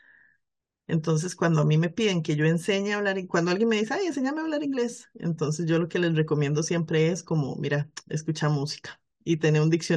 Entonces, cuando a mí me piden que yo enseñe a hablar, cuando alguien me dice, ay, enséñame a hablar inglés, entonces yo lo que les recomiendo siempre es como, mira, escucha música y tener un diccionario